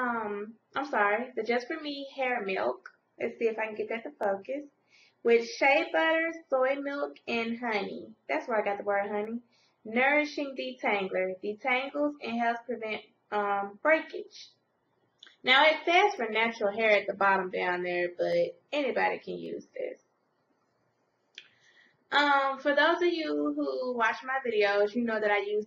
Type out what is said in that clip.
um, I'm sorry, the Just For Me Hair Milk. Let's see if I can get that to focus. With shea butter, soy milk, and honey. That's where I got the word honey. Nourishing detangler. Detangles and helps prevent um, breakage. Now it says for natural hair at the bottom down there, but anybody can use this. Um, for those of you who watch my videos, you know that I use